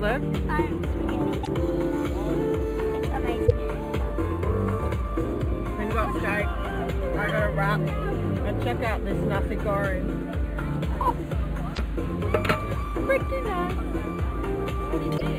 left? Amazing. And got Jake. I got a wrap. And check out this nasi goreng freaking nice. What is